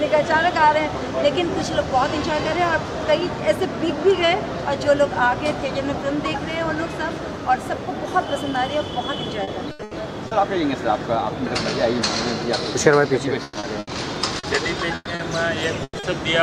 का अचानक आ रहे हैं लेकिन कुछ लोग बहुत इंजॉय कर रहे हैं और कई ऐसे बिक भी गए और जो लोग आगे थिएटर में फिल्म देख रहे हैं उन लोग सब और सबको बहुत पसंद आ रही है और बहुत इंजॉय कर रहे हैं सर आप कहेंगे सर आपका आप इसके हमारे पीछे बेचने वाले हैं चड्डी बेचने में ये कॉन्सेप्ट दिया